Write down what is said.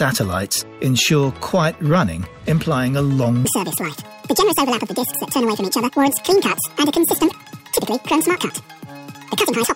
satellites ensure quiet running, implying a long service life. The generous overlap of the discs that turn away from each other warrants clean cuts and a consistent Typically, Krone Smart Cut, the cutting height top